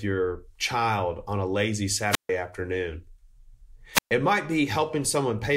your child on a lazy Saturday afternoon. It might be helping someone pay